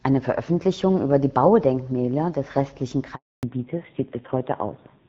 Eine Veröffentlichung über die Baudenkmäler des restlichen Kreisgebietes steht bis heute aus.